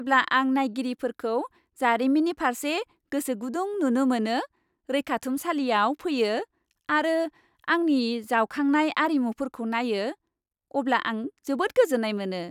जेब्ला आं नायगिरिफोरखौ जारिमिननि फारसे गोसोगुदुं नुनो मोनो, रैखाथुमसालियाव फैयो आरो आंनि जावखांनाय आरिमुफोरखौ नायो, अब्ला आं जोबोद गोजोन्नाय मोनो।